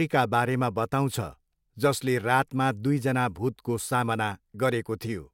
बारेमा बताउँछ जसले रातमा दुईजना भूतको सामना गरेको थियो।